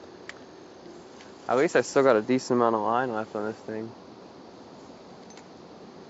At least I still got a decent amount of line left on this thing.